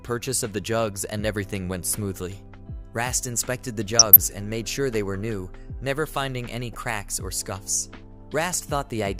purchase of the jugs and everything went smoothly. Rast inspected the jugs and made sure they were new, never finding any cracks or scuffs. Rast thought the